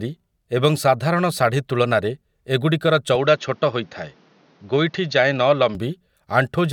ଏବଂ ସାଧାରଣ ଶାଢ଼ୀ ତୁଳନାରେ ଏଗୁଡ଼ିକର ଚଉଡ଼ା ଛୋଟ ହୋଇଥାଏ, ଗୋଇଠି ଯାଏଁ ନଲମ୍ବି ଆଣ୍ଠୁ